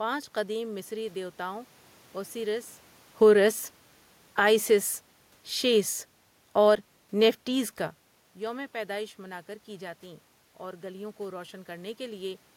پانچ قدیم مصری دیوتاؤں اوسیرس، حورس، آئی سس، شیث اور نیفٹیز کا یوم پیدائش منا کر کی جاتیں اور گلیوں کو روشن کرنے کے لیے